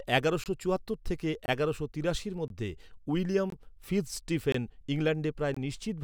এগারোশো চুয়াত্তর থেকে এগারোশো তিরাশির মধ্যে উইলিয়াম ফিৎজস্টিফেন ইংল্যান্ডে প্রায় নিশ্চিতভাবে